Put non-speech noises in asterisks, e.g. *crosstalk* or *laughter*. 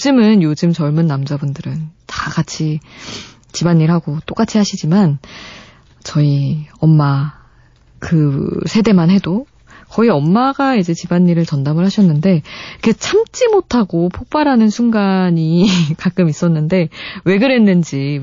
요즘은 요즘 젊은 남자분들은 다 같이 집안일하고 똑같이 하시지만 저희 엄마 그 세대만 해도 거의 엄마가 이제 집안일을 전담을 하셨는데 그게 참지 못하고 폭발하는 순간이 *laughs* 가끔 있었는데 왜 그랬는지